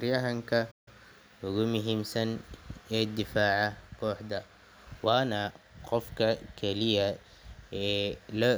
ciyaaryahanka ugu muhiimsan ee difaaca kooxda, waana qofka keliya ee loo